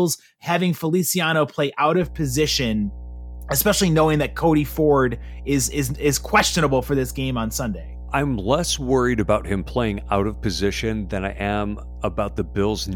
having Feliciano play out of position, especially knowing that Cody Ford is is is questionable for this game on Sunday? I'm less worried about him playing out of position than I am about the Bills